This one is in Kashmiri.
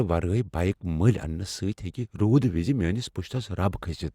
ورٲیۍ بائیک مٔلۍ اننہ سۭتۍ ہیٚکہ رُودٕ وز میانس پشتس رب کھسِتھ۔